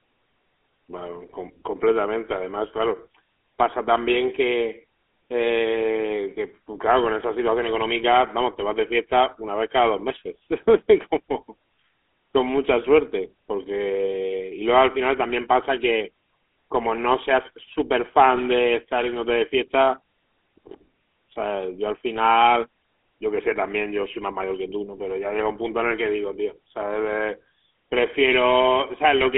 Bueno, com- completamente. Además, claro, pasa también que, eh, que, pues, claro, con esa situación económica, vamos, te vas de fiesta una vez cada dos meses, y como- con mucha suerte, porque... Y luego al final también pasa que como no seas súper fan de estar yéndote de fiesta, o sea, yo al final, yo que sé, también yo soy más mayor que tú, ¿no? Pero ya llega un punto en el que digo, tío, o sea, eh, prefiero, o sea, lo que